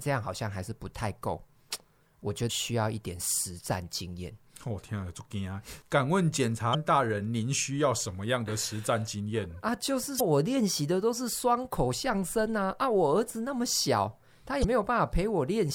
这样好像还是不太够，我觉需要一点实战经验。我天啊，足惊啊！敢问检察大人，您需要什么样的实战经验啊？就是我练习的都是双口相声啊，啊，我儿子那么小，他也没有办法陪我练